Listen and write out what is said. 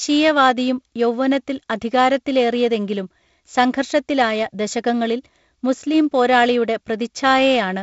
ദേശീയവാദിയും യൗവനത്തിൽ അധികാരത്തിലേറിയതെങ്കിലും സംഘർഷത്തിലായ ദശകങ്ങളിൽ മുസ്ലിം പോരാളിയുടെ പ്രതിച്ഛായാണു